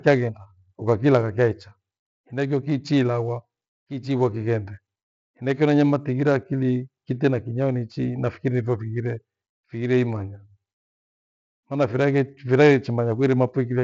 changhenda, ukakiilagha chaecha henaicho kichi ilagwa ichivyo kighende. Nekyona myama tegire akili ni kite na kinyawi nechi nafikiri hitho vingine fighire imanya. Mana firaeghe viraechimanya viremapweke